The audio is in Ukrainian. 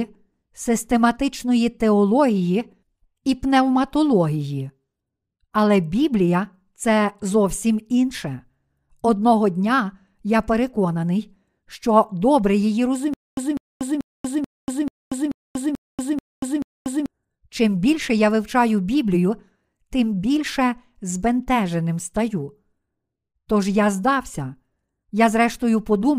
систематичної теології і пневматології. Але Біблія це зовсім інше. Одного дня я переконаний, що добре її розумію, Чим більше я вивчаю Біблію, тим більше збентеженим стаю. Тож я здався, я, зрештою, подумав